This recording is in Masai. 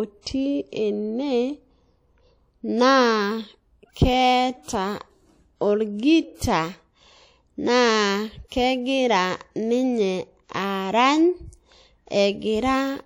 otii ene na keeta orgita na kegira ninye arany alegira